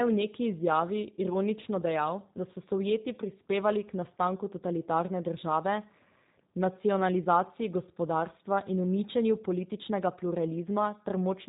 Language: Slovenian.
je v neki izjavi, ironično, dejal, da so Sovjeti prispevali k nastanku totalitarne države, nacionalizaciji gospodarstva in uničenju političnega pluralizma ter močno